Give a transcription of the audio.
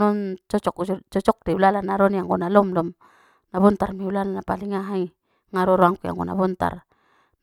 non cocok mu- cocok dei ulala naron i anggo na lomlom na bontar mei ulala na paling aha i ngaro roangku i anggo na bontar